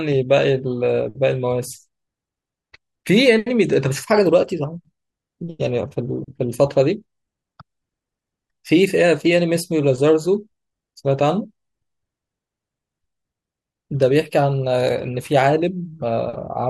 باقي ال- باقي المواسم في انمي د- انت بتشوف حاجه دلوقتي صح يعني في ال- في الفتره دي في في في انمي اسمه لازارزو سمعت عنه ده بيحكي عن آه، ان في عالم آه،